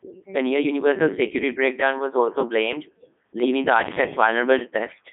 A "near-universal" security breakdown was also blamed, leaving the artifacts vulnerable to theft.